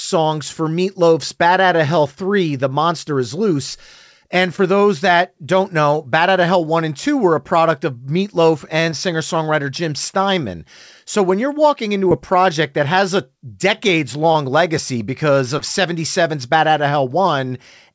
songs for Meatloaf's "Bat Out of Hell 3, The Monster is Loose, and for those that don't know, *Bat Out of Hell 1 and 2 were a product of Meat Loaf and singer songwriter Jim Steinman. So when you're walking into a project that has a decades long legacy because of 77's *Bat Out of Hell 1